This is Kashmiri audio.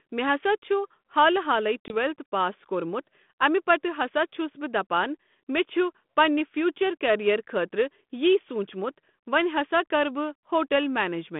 مےٚ ہسا چھُ حالہٕ حالٕے ٹُویٚلتھٕ پاس کوٚرمُت امہِ پتہٕ ہسا چھُس بہٕ دپان مےٚ چھُ پننہِ فیوٗچر کیریر خٲطرٕ یٖی سوٗنٛچمُت وۄنۍ ہسا کرٕ بہٕ ہوٹل مینیٚجمینٛت۔